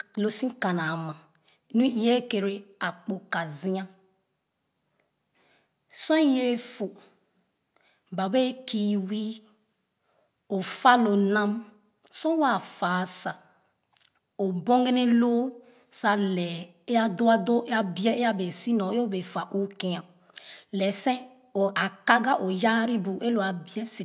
ɔw si kana ama nyiere kere akpo ka zia sor i'yee fo ba bee kii wii o fa lo nam sor wa fa sa o bogene loo sa lɛɛ ē a doo abie e'abee si nyo e'obee fa ɔɔken lɛɛ seɛ'n o a kaga o yaari bu e'lo abie sere